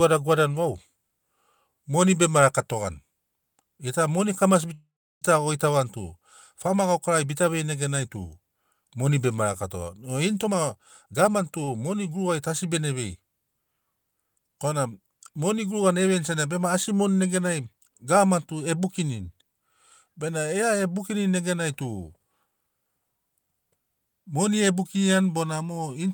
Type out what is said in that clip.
goada goadani vau moni bema laka togani gita moni kamasi bita goitagoni tu fama gaukarari bita veini neganai tu moni bema lakatogani o ini toma gavamani tu moni gurugari tu asi bene vei korana moni gurugana e veini senagi asi moni neganai gavamani tu e bukinini benamo gia e bukinini neganai tu moni e bukinini benamo mo